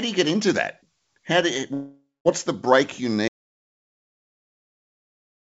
do you get into that? How do you, what's the break you need,